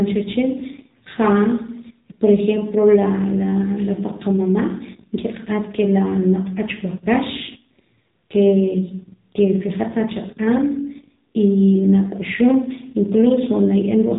cha wehchin jaa por ejemplo taq qamama' nkiq'ar ke la naq'ch waakax ke si hat nachaq'aam y nak'uxum incluso naye'em ruu'